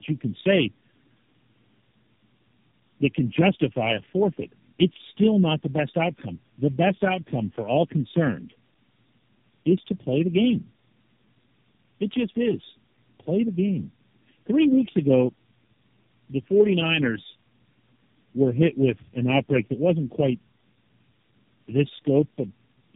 you can say that can justify a forfeit. It's still not the best outcome. The best outcome for all concerned is to play the game. It just is. Play the game. Three weeks ago, the 49ers were hit with an outbreak that wasn't quite this scope, but